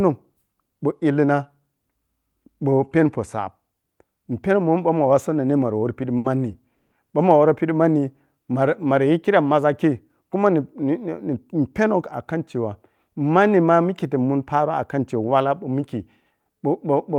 ɓou illina ɓou peni poh sab mun pɛni ɓomi makha prrou mbomi makha sannene mara worpidii nanni ɓou makha worri pidi manni ɓou mara-mara yi kiram mazza kei kuma ni-ni-nin pɛnou aka cewa manni mah mikka ta mun paro akan cewa wala ɓou mikkei ɓou-ɓou-ɓou-ɓou